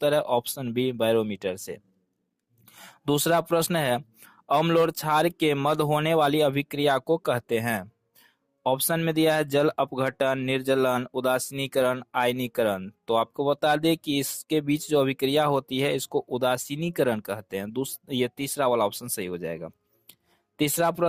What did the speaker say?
है option B barometer से दूसरा प्रश्न है अम्ल और क्षार के मध होने वाली अभिक्रिया को कहते हैं ऑप्शन में दिया है जल अपघटन निर्जलन उदासीनीकरण आयनीकरण तो आपको बता दें कि इसके बीच जो अभिक्रिया होती है इसको उदासीनीकरण कहते हैं ये तीसरा वाला ऑप्शन सही हो जाएगा तीसरा